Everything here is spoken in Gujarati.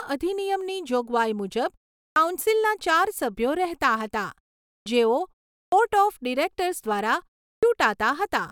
અધિનિયમની જોગવાઈ મુજબ, કાઉન્સિલના ચાર સભ્યો રહેતાં હતા, જેઓ કોર્ટ ઓફ ડિરેક્ટર્સ દ્વારા ચૂંટાતાં હતાં.